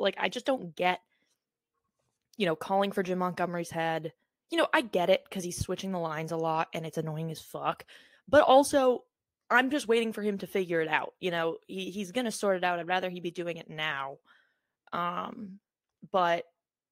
like, I just don't get, you know, calling for Jim Montgomery's head. You know, I get it because he's switching the lines a lot and it's annoying as fuck. But also, I'm just waiting for him to figure it out. You know, he, he's going to sort it out. I'd rather he be doing it now. Um, but